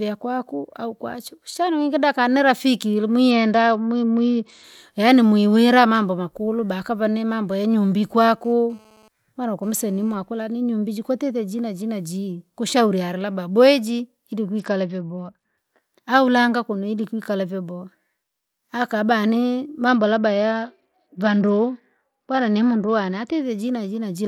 kwaku awu kwachu, wakashana wingi nakonirafiki mweyenda yani mwiwina mambo makulu bakava ni mambo yanyumbi kwaku mara wawkamseya lani nyumbi kwatite jii jii najii kushauri labda baya jiii ili kwikale vyaboha awu langa kunu ili kwikale vyaboha au bakoni ni mambo labda ya vanduu bwana ni munduu wanii atite ji ji najii